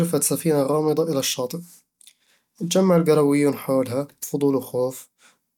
جُرفت سفينة غامضة إلى الشاطئ. تجمع القرويون حولها بفضول وخوف،